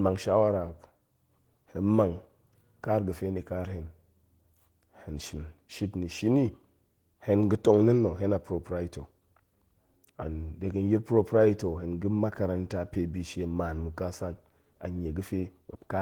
mang shawara. hen mang ƙaar ga̱fe ni ƙaar hen. hen shin shit ni, shini hen ga̱ tong na̱ nna̱, hen a proprietor, and de ga̱ yir proprietor, hen ga̱ makaranta pe bishe nmaan nkasan, anie ga̱fe muop ƙaar